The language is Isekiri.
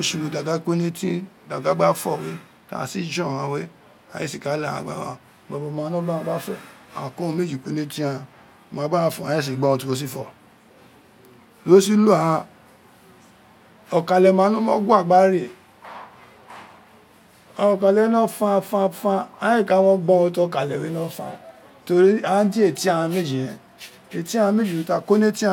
tse urun ta ka ko ni etin, ta ka ba fio we tagha gi kom ghan we aghan ei si ka leghé bọtọ wo ma no gba fio aghan ko urun meji ko ni etin aghan mó ma bo ghan fo agha éé si gbo urun ti wo sin fọ di wo si lo aghan okale ma no fanfan fai ain ka nọ gbọ urun ti okale nọ. ten aghan din etin aghan meji ren etin agha meji wè urun ti a bo ni etin